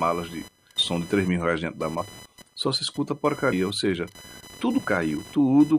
malas de som de 3 mil reais dentro da mala, só se escuta porcaria, ou seja, tudo caiu, tudo